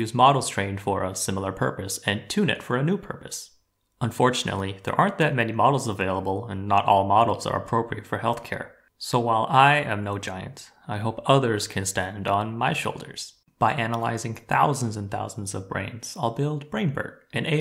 use models trained for a similar purpose and tune it for a new purpose. Unfortunately, there aren't that many models available, and not all models are appropriate for healthcare. So while I am no giant, I hope others can stand on my shoulders. By analyzing thousands and thousands of brains, I'll build BrainBert, an AI